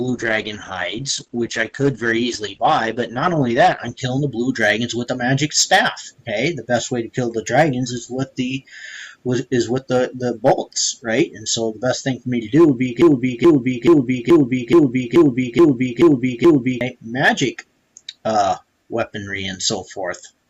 dragon hides, which I could very easily buy, but not only that, I'm killing the blue dragons with the magic staff. Okay, the best way to kill the dragons is with the is with the the bolts, right? And so the best thing for me to do would be get my magic uh, weaponry and so forth.